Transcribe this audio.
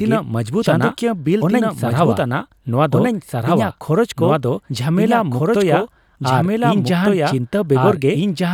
ᱞᱟᱹᱜᱤᱫ ᱪᱟᱸᱫᱚᱠᱤᱭᱟᱹ ᱵᱤᱞ ᱛᱤᱱᱟᱹᱜ ᱢᱚᱡᱽᱵᱩᱛᱼᱟᱱᱟᱜ ᱚᱱᱟᱧ ᱥᱟᱨᱦᱟᱣᱼᱟ ᱾ ᱱᱚᱶᱟ ᱫᱚ ᱤᱧᱟᱹᱜ ᱠᱷᱚᱨᱚᱪ ᱠᱚ ᱡᱷᱟᱢᱮᱞᱟ ᱢᱩᱠᱛᱚᱭᱟ ᱟᱨ ᱤᱧ ᱡᱟᱦᱟᱱ